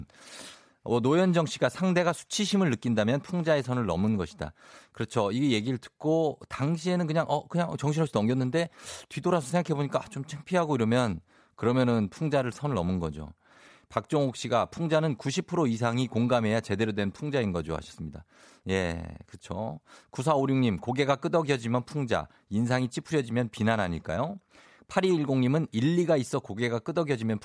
어, 노현정 씨가 상대가 수치심을 느낀다면 풍자의 선을 넘은 것이다. 그렇죠. 이 얘기를 듣고 당시에는 그냥 어 그냥 정신없이 넘겼는데 뒤돌아서 생각해 보니까 아, 좀 창피하고 이러면 그러면은 풍자를 선을 넘은 거죠. 박종옥 씨가 풍자는 90% 이상이 공감해야 제대로 된 풍자인 거죠 하셨습니다. 예, 그렇죠. 9456님 고개가 끄덕여지면 풍자, 인상이 찌푸려지면 비난하니까요. 8210님은 일리가 있어 고개가 끄덕여지면